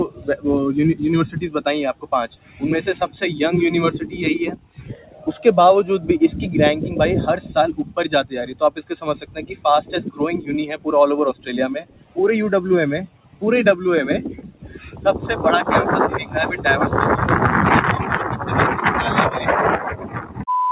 universities बताई हैं आपको पाँच उनमें से सबसे यंग यूनिवर्सिटी यही है उसके बावजूद भी इसकी रैंकिंग भाई हर साल ऊपर जाती जा रही है तो आप इसके समझ सकते हैं कि फास्टेस्ट ग्रोइंग यूनी है पूरा ऑल ओवर ऑस्ट्रेलिया में पूरे यू डब्ल्यू ए में पूरे डब्ल्यू ए में सबसे बड़ा कैंपस यूनिक है विद डाइवर्स